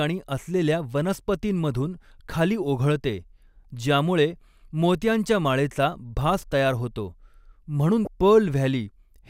असलेल्या वनस्पतींमधून खाली ओघळते, ज्यामुळे मोत्यांच्या माळेचा भास तयार होतो, म्हणून पर्ल व्हॅली